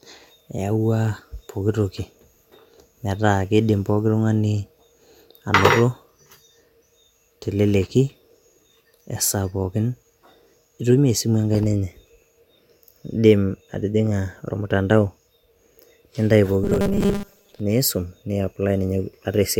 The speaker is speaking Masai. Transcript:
eyawua poki toki metaa kidim poki tung`ani anoto teleleki esaa pookin eitumia esimu enkaina enye, indim atijing`a ormtandao nintayu poki toki niyieu niisum niapply ninye ata esiai